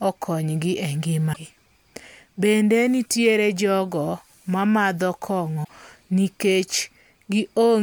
okony gi e ngima gi. Bende nitiere jogo ma madho kongo nikech gi